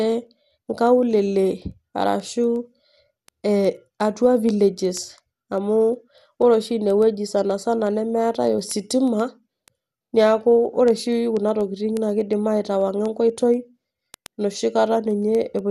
nkaulele, arashu atua villages, amu ore oshi inewueji sanasana nemeetae ositima, neeku ore oshi kuna tokiting na kiidim aitawang'a enkoitoi, enoshi kata ninye epoito